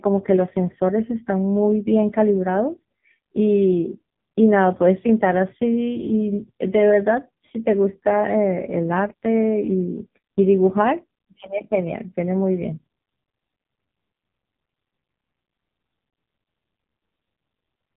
como que los sensores están muy bien calibrados y, y nada, puedes pintar así y de verdad, si te gusta eh, el arte y, y dibujar, viene genial, viene muy bien.